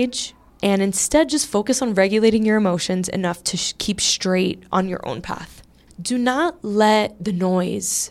engage and instead just focus on regulating your emotions enough to sh- keep straight on your own path. Do not let the noise